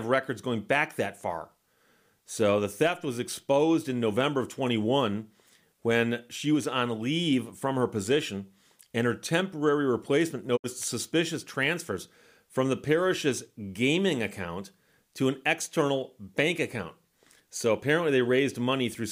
records going back that far. So the theft was exposed in November of 21 when she was on leave from her position, and her temporary replacement noticed suspicious transfers from the parish's gaming account to an external bank account. So apparently they raised money through